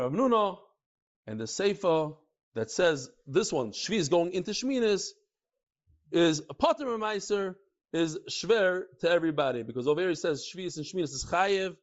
Rabbi Nuno, and the Seifa that says this one, Shvi is going into Shminis, is Pater Meiser, is Shver to everybody. Because over here it says is and Shminis is Chayev,